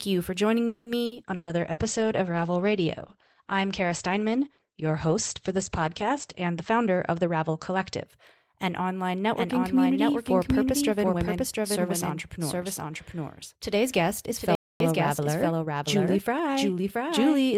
you for joining me on another episode of Ravel Radio. I'm Kara Steinman, your host for this podcast and the founder of the Ravel Collective, an online networking community for purpose driven women service entrepreneurs. Today's guest is fellow Raveler, Julie Fry. Julie is the